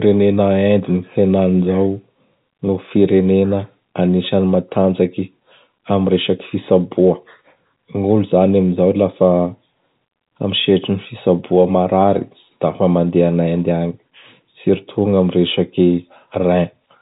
firenena Inde gn henany zao gno firenena agnisan'ny matanjaky am resaky fitsaboa. Gn'olo zany am zao lafa am sehatry ny fisaboa marary dafa mandea an'Inde agny sirtout gn'ami resaky rein.